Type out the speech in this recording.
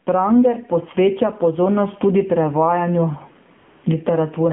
Pranger posveča pozornost tudi prevajanju literature.